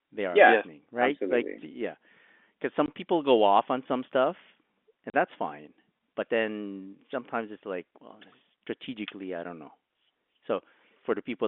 they are yes, listening, right? Absolutely. Like, yeah, because some people go off on some stuff, and that's fine. But then sometimes it's like, well, strategically, I don't know. So for the people